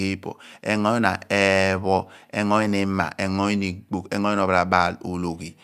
po engo ihna eepho engo ihna ima, engo ihna igbogh engo ihna ophalabaal ologhi